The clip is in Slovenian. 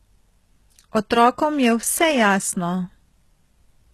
Otrokom je vse jasno.